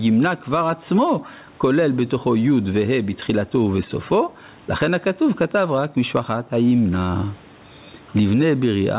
שימנע כבר עצמו כולל בתוכו י' וה' בתחילתו ובסופו, לכן הכתוב כתב רק משפחת הימנה. לבני בריאה,